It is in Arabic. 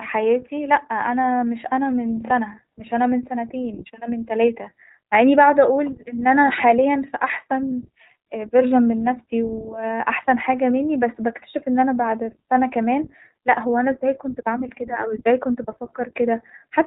حياتي لا انا مش انا من سنة مش انا من سنتين مش انا من ثلاثة مع اني بقعد اقول ان انا حاليا في احسن فيرجن من نفسي واحسن حاجة مني بس بكتشف ان انا بعد سنة كمان لا هو انا ازاي كنت بعمل كده او ازاي كنت بفكر كده حتى